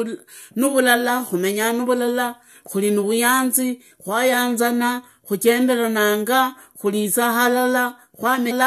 nuvulala kumenya nuvulala kumenyaa nuvuyanzi, kwayagazana, kujenderana kuriza halala, kwamenya halala,